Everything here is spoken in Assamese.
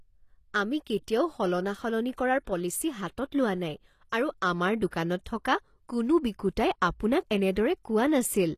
আমি কেতিয়াও সলনা সলনি কৰাৰ পলিচি হাতত লোৱা নাই আৰু আমাৰ দোকানত থকা কোনো বিকোঁতাই আপোনাক এনেদৰে কোৱা নাছিল